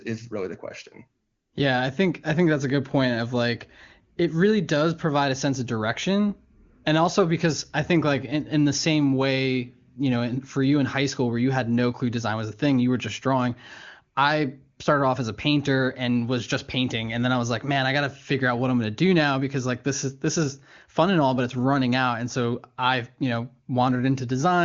is really the question. Yeah, I think I think that's a good point of like it really does provide a sense of direction. And also because I think like in, in the same way, you know, and for you in high school where you had no clue design was a thing, you were just drawing. I started off as a painter and was just painting and then i was like man i gotta figure out what i'm gonna do now because like this is this is fun and all but it's running out and so i've you know wandered into design